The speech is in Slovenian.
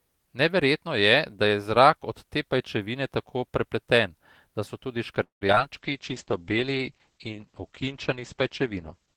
Neverjetno je, da je zrak od te pajčevine tako prepleten, da so tudi škrjančki čisto beli in okinčani s pajčevino.